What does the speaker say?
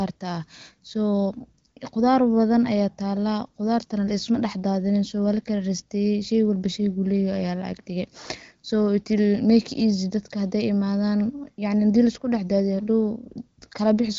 qudarta ah, so qudar badhan ayaa talah, qudarta na lismadax dadhinin walakala rasteye, shey walbo sheygu leyoho ayaa laagdige, so it will make easy dadka haday imadhan, yacni hada liskudax dadiyo hadow kalabixiskodha